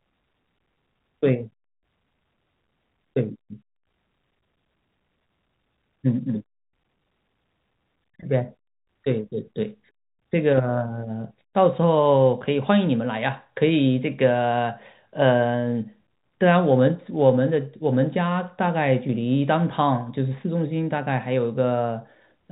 对对，嗯嗯，这边对对对。这个到时候可以欢迎你们来呀，可以这个，嗯、当然我们我们的我们家大概距离 downtown 就是市中心大概还有个